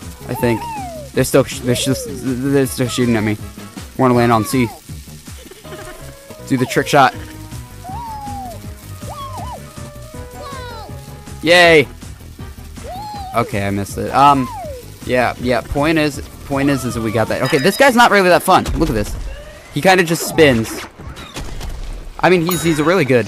I think. They're still, they're, just, they're still shooting at me. Want to land on C. Do the trick shot. Yay! Okay, I missed it. Um, yeah, yeah, point is, point is, is that we got that. Okay, this guy's not really that fun. Look at this. He kind of just spins. I mean, he's, he's a really good